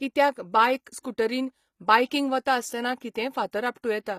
कित्याक बायक स्कुटरीन, बायकींग वता आसतना कितेंय फातर आपटूं येता.